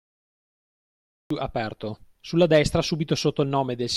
controlla issue aperto, sulla destra subito sotto il nome del